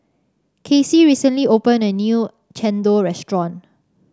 Kacie recently opened a new chendol restaurant